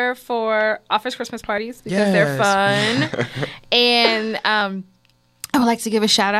for office Christmas parties because yes. they're fun, and um, I would like to give a shout